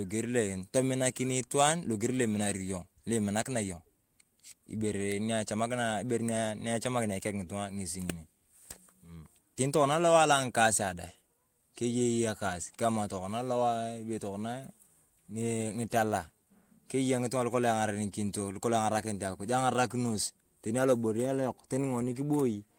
logeor tominakin itwan logeor loa iminakina iyong loa iminakina iyong ibere niachamakin ibore niaa chanakina ikek ngitung’a ngesi ngini. Tenitokona ewa loa ngikaasia dae kiye ekaas kori tokona alowae alongitek keya ngitung’a loakolong eng’arebikinito lukolong engarakinet akuj. Eng’arenikinito, teni aloboyov aloyok ngoni kiboii